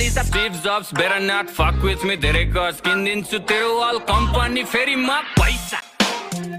Lisa Steve's ups Better not fuck with me धेरै गज किनिदिन्छु तेरो अल कम्पनी फेरि म पैसा